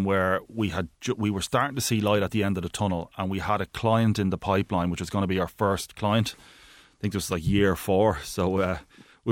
where we had ju- we were starting to see light at the end of the tunnel, and we had a client in the pipeline, which was going to be our first client. I think it was like year four, so uh, we